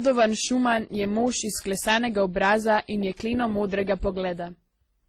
Radovan Šuman je mož izklesanega obraza in jekleno modrega pogleda.